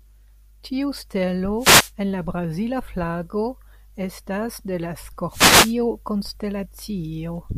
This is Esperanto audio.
Tiu stelo en la Brazila flago estas de la Skorpio konstelacio.